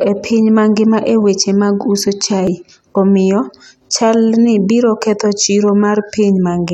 e piny mangima e weche mag uso chai, omiyo, chalni biro ketho chiro mar piny mangima.